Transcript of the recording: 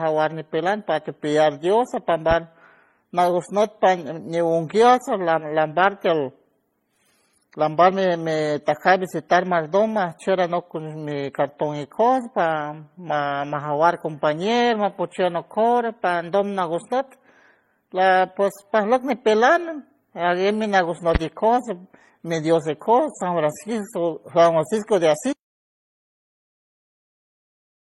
ajawar ñipelan parti piyac dios ajpambar nagush nut pa na nagushniet la- lambar lambar tiel lambar mi tajca visitar mardoma ajchier anop mi carton ikojts pa ma- majawar compañero apotchue anok cor tandom nagush nüt lapos pajlock ñipelan ajgue mi nagush nüt ikojts mi dios ikojts san francisco san francisco de asis